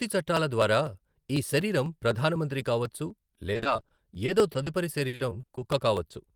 చట్టాల ద్వారా ఈ శరీరం ప్రధానమంత్రి కావచ్చు లేదా ఏదో తదుపరి శరీరం కుక్క కావచ్చు,